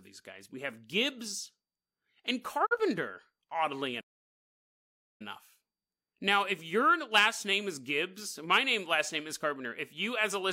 these guys. We have Gibbs and Carpenter, oddly enough. Now, if your last name is Gibbs, my name last name is Carpenter. If you as a